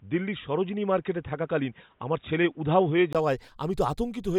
দিল্লির সরোজিনী মার্কেটে থাকাকালীন আমার ছেলে উধাও হয়ে যাওয়ায় আমি তো আতঙ্কিত